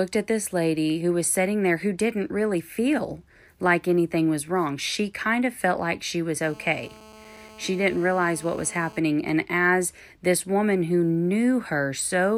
at this lady who was sitting there who didn't really feel like anything was wrong. She kind of felt like she was okay. She didn't realize what was happening. And as this woman who knew her so